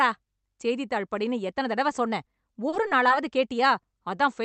! செய்தித்தாள் படின்னு எத்தன தடவ சொன்னேன்; ஒரு நாளாவது கேட்டியா? அதான்